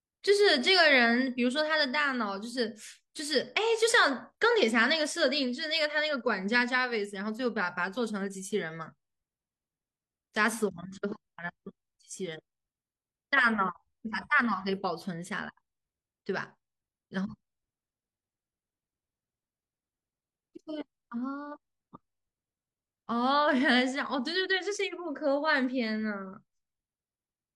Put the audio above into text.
就是这个人，比如说他的大脑就是就是哎，就像钢铁侠那个设定，就是那个他那个管家 Jarvis，然后最后把把他做成了机器人嘛，在他死亡之后把他做成机器人，大脑把大脑给保存下来，对吧？然后对啊，哦，原来是这样，哦，对对对，这是一部科幻片呢。